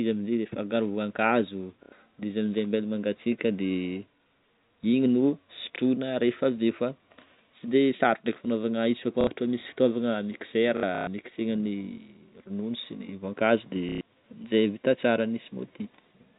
amzay, afagnaro voankazo de izy aminje ambela magnatsiaka de igny no sotrona rehefa avy eo fa tsy de sarotro ndreka fagnanovagna izy fa ohatra misy fitôvagna mixera mixenan'ny ronono sy voankazo de amin'ize vita tsara ny smoothie.